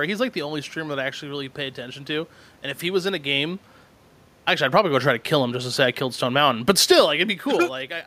he's like the only streamer that I actually really pay attention to. And if he was in a game, actually, I'd probably go try to kill him just to say I killed Stone Mountain. But still, like it'd be cool. like I,